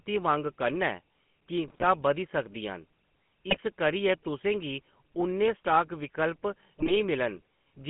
मती मंग कन्नै कीमतां बधी सकदियां न, इस करियै तुसें गी उन्ने स्टॉक विकल्प नेईं मिलन